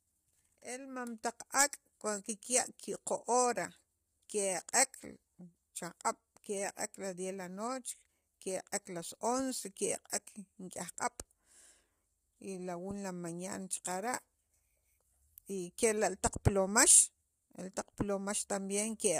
el mam taq ak' cuand kikya' kiqo hora ke'aq'ek chaq'ab', ke'aq'ek las diez lanoche ki'aq'ek las once, ki'aq'ek nik'yaj aq'a'b', y la un de la mañana xaqara' y kela' taq plomax e taq plomax tambien